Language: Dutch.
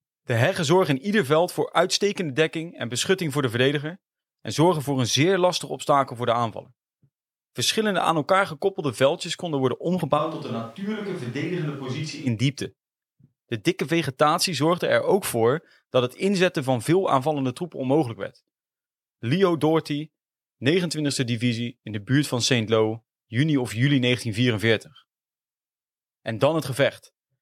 De heggen zorgen in ieder veld voor uitstekende dekking en beschutting voor de verdediger en zorgen voor een zeer lastig obstakel voor de aanvaller. Verschillende aan elkaar gekoppelde veldjes konden worden omgebouwd tot een natuurlijke verdedigende positie in diepte. De dikke vegetatie zorgde er ook voor dat het inzetten van veel aanvallende troepen onmogelijk werd. Leo Doherty, 29e divisie in de buurt van St. Lo, juni of juli 1944. En dan het gevecht.